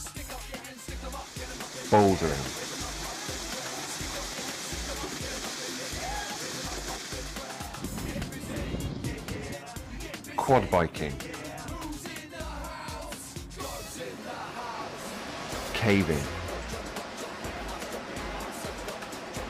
Bouldering. quad biking. Caving.